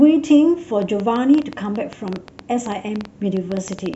waiting for Jovanni to come back from S I M University